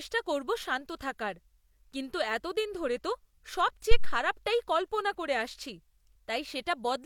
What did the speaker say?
চেষ্টা করব শান্ত থাকার কিন্তু এতদিন ধরে তো সবচেয়ে খারাপটাই কল্পনা করে আসছি তাই সেটা